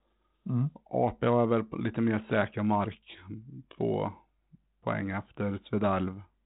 Mm. AP är väl på lite mer säker mark. Två poäng efter Svedalv.